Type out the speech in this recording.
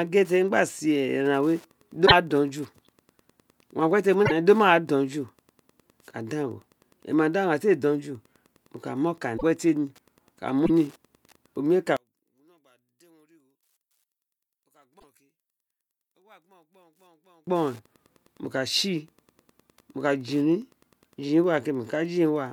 to mo gba sl ee eran we dor maa don ju uwangue temi mu do dna dọnju wo ka dangho wo ma dangho ira br a doiju wo ku nir okan uwanye tre ni wo ka mi ni omi we ka coinogba ekon orighoro o ka gboron ke ogba gboron gboron gboron gboron gboron ren ino ka tsl mo ma jirin jirin wl ara kuro mo ka di ēē